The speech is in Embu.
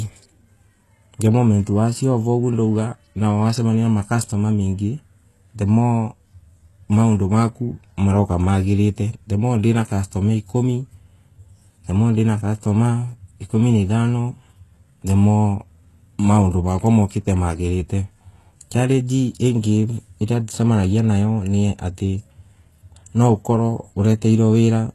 the moment waciova uguo nuuga wacemania na macustomer mengi. the more maundu maku marauka magirite. The more ndina customer ikumi. the more ndina cudtomer ikumi na ithano. the more maundu makwa maukite magirite. Challenge ingi na tucemaragia nayo. ni ati naukorwo ureteirwe wira